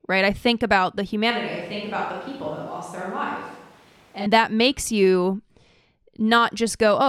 right? I think about the humanity, I think about the people that lost their life. And that makes you not just go,